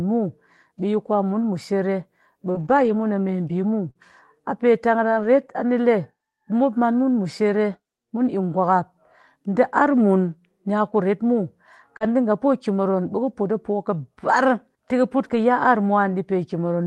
muw ɓe kwamun mushere ɓe ba yi mun a meɓi muw, ape tangran ret anile mop man mun mushere mun ikngwakap ḏi arr mun nya kuret muw kat ḏi nga po ki moroon ɓe kɨ put a poo kɨbar tɨ kɨ put kɨ ya arr mwan ɗii pe ki moroon